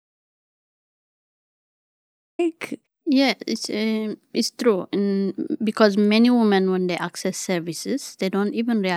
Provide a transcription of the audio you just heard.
like? Yeah, it's um, it's true, and because many women when they access services, they don't even